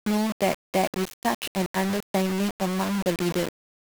know that there is such an understanding among the leaders